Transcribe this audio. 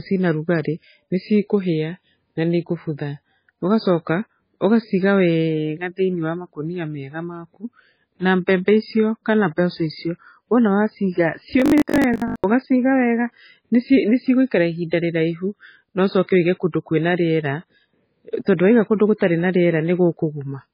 cina rugarĩ, nĩ ci kũhĩa, na nĩ ikũbutha. Ũgacoka, ũgaciga wega thĩiniĩ wa makũnia mega maku, na mbembe icio kana mboco icio, wona waciga ciũmĩte wega, ũgaciga wega, nĩ nĩ cigũikara ihinda rĩraihu na ũcoke wĩige kũndũ kwĩna rĩera. Tondũ waiga kũndũ gũtarĩ na rĩera nĩ gũkũguma.